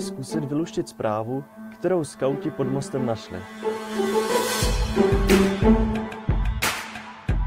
zkusit vyluštit zprávu, kterou skauti pod mostem našli.